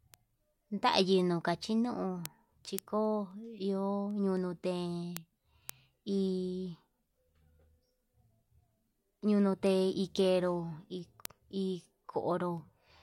yandero kachi nuu chiko iho yunuu te'e hi ñunute ikenró hi hi konró,